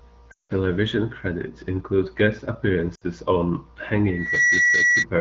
television credits include guest appearances on "Hangin' with Mr. Cooper"